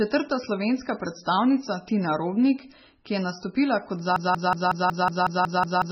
Četrta slovenska predstavnica, Tina Robnik, ki je nastopila kot